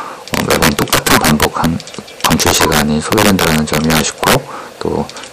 어, 매번 똑같은 반복한 검출 시간이 소요된다는 점이 아쉽고 또